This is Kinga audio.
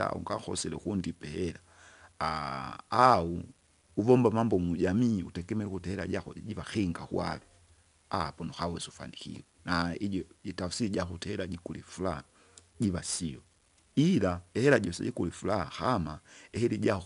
ungakosire ukundipe ihera, au uvombe amambo mujamii, utegemere ukuti ihera jako jijiva kinga kwava. punukawesa ufanikiwe, na ijo jitafsiri jakuti ihera jikuli ifuraha, jiva sio, ila ihera jiwesa jikula ifuraha kama, ihera ijako